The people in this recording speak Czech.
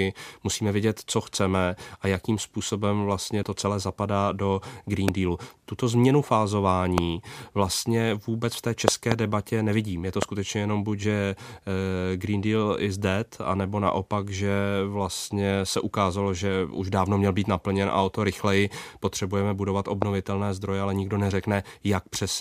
Musíme vědět, co chceme a jakým způsobem vlastně to celé zapadá do Green Dealu. Tuto změnu fázování vlastně vůbec v té české debatě nevidím. Je to skutečně jenom buď, že eh, Green Deal is dead, anebo naopak, že vlastně se ukázalo, že už dávno měl být naplněn a o to rychleji potřebujeme budovat obnovitelné zdroje, ale nikdo neřekne, jak přesně